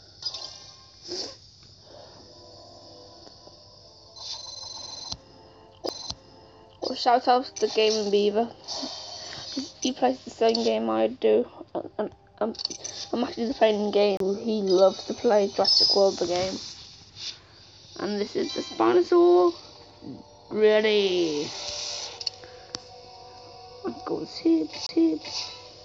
shout out to Gaming Beaver. He plays the same game I do. I'm, um, I'm, I'm actually playing a game who he loves to play Jurassic World the game. And this is the Spinosaur. Ready. Goes here.